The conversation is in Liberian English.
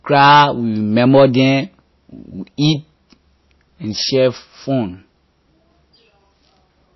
cry we remember them we eat and share fun.